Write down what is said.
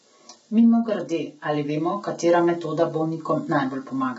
Mimogrede, ali vemo, katera metoda bolnikom najbolj pomaga?